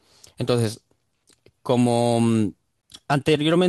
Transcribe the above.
Entonces, como, mm, Anteriormente